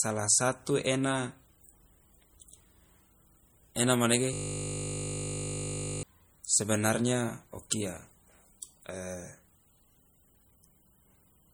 salah satu ena ena manege sebenarnya o kia